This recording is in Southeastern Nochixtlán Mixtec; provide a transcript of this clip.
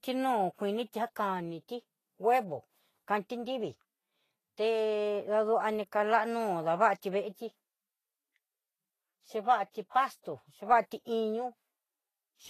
nó kuini tí kuaniti huevo, kandí nrivi té danó anikalanuó daviti veetí, xhivatí pastó xhivatí iño,